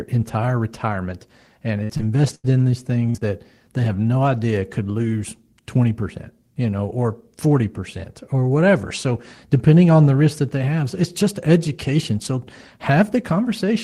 entire retirement and it's invested in these things that they have no idea could lose 20% you know, or 40% or whatever. So, depending on the risk that they have, it's just education. So, have the conversation